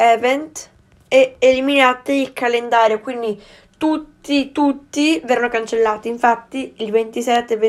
event e eliminate il calendario quindi tutti tutti verranno cancellati infatti il 27 e